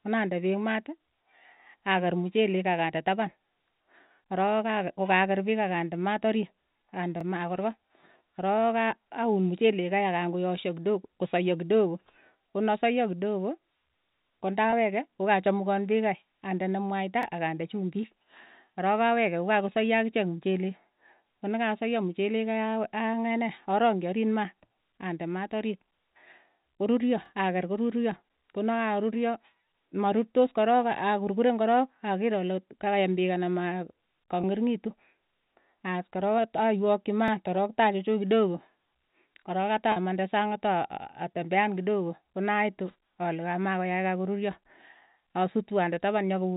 ko nande peek maat, akeer mchelek ak ande tapan, ko rook ake ko ka keer peek ak ande maat uriit, ande maa akorkot, ko rook a- auun mchelek kei ak ang koyoshoo kidogo, ko saiyo kidogo, ko na saiyo kidogo, ko nda weke koka chamukoon peek kai, andene mwaita akande chumbiik. a rook aweke ko ka kosaiyo akichek mchelek, ko na kasaiyo mchelek kai a- anget nee, arongji uriit maat, ande maat uriit, koruryo, akeer koruryo, ko na kakoruryo, ma rurtos korook, a kurkuuren korok, akeer ale kayam peek anan maya kang'ering'itu. aas ko rook aaiywokchi maat, ko rook tachuchuch kidogo, ko rook atamande sang ata a- atembean kidogo, ko naitu ale ka ma koyach, ka koruryo, asutu ande tapan yo ko